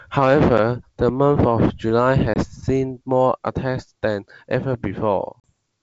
However, the month of July has seen more attacks than ever before.